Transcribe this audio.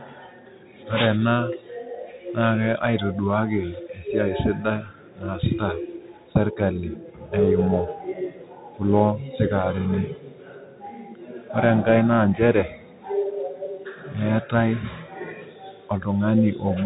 Ore ena na kaitoduaki esiai sidai naasita serkali eimu kulo sikarini ore enkae na eetae oltungani obo